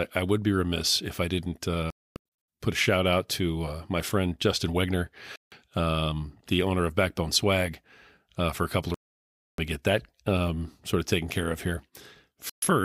I, I, would be remiss if I didn't uh, put a shout out to uh, my friend Justin Wegner, um, the owner of Backbone Swag, uh, for a couple of me get that um, sort of taken care of here. First,